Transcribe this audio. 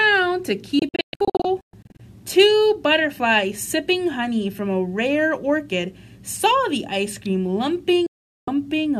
around to keep it cool. Two butterflies sipping honey from a rare orchid saw the ice cream lumping bumping